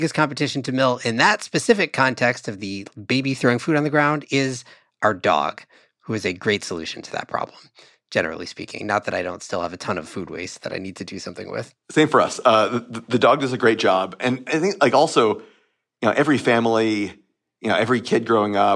biggest competition to Mill in that specific context of the baby throwing food on the ground is our dog, who is a great solution to that problem generally speaking. Not that I don't still have a ton of food waste that I need to do something with. Same for us. Uh, the, the, dog does a great job, and I think like also, you know, every family you know, every kid growing up,